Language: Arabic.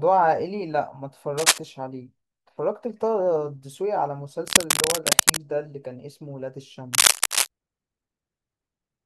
عائلي لا ما اتفرجتش عليه اتفرجت لطه الدسوقي على مسلسل اللي هو الأخير ده اللي كان اسمه ولاد الشمس